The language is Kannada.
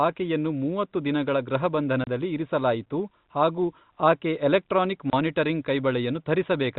ಆಕೆಯನ್ನು ಮೂವತ್ತು ದಿನಗಳ ಗೃಹಬಂಧನದಲ್ಲಿ ಇರಿಸಲಾಯಿತು ಹಾಗೂ ಆಕೆ ಎಲೆಕ್ಟ್ರಾನಿಕ್ ಮಾನಿಟರಿಂಗ್ ಕೈಬಳೆಯನ್ನು ಧರಿಸಬೇಕಾಗಿತ್ತು.